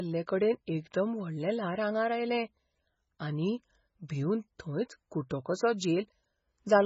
गेल्लेकडेन एकदम व्हडलें ल्हार आंगार आयलें आनी भिवन थंयच खुटो कसो झेल जालो